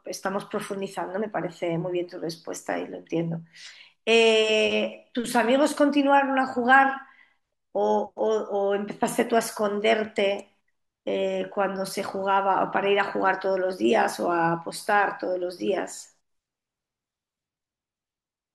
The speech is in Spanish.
estamos profundizando, me parece muy bien tu respuesta y lo entiendo. Eh, ¿tus amigos continuaron a jugar o, o- o empezaste tú a esconderte eh, cuando se jugaba o para ir a jugar todos los días o a apostar todos los días?